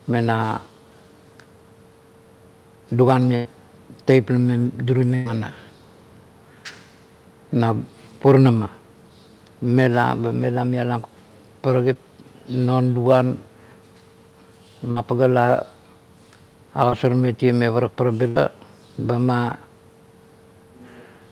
mena luguep teip la me durimeng ana, na puranama mela ba mela mailam parakip non luguan mapaga la kosimeng parabiraba ma